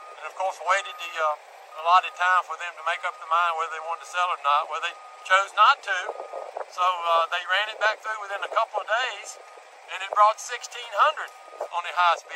And of course, waited the uh, allotted time for them to make up their mind whether they wanted to sell or not. Well, they chose not to. So uh, they ran it back through within a couple of days. And it brought 1600 on the highest